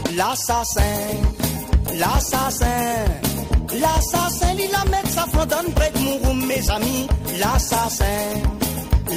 l'assassin, l'assassin, l'assassin, il la met sa fin dans break mes amis, l'assassin,